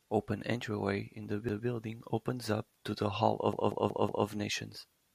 open entryway in the building opens up to the Hall of Nations.